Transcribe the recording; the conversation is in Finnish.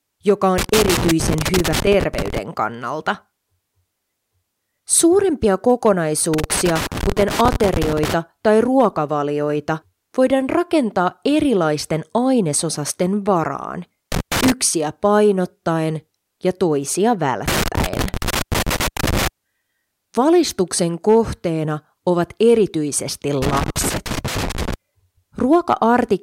joka on erityisen hyvä terveyden kannalta – Suurempia kokonaisuuksia, kuten aterioita tai ruokavalioita, voidaan rakentaa erilaisten ainesosasten varaan, yksiä painottaen ja toisia välttäen. Valistuksen kohteena ovat erityisesti lapset. Ruoka-artikkelien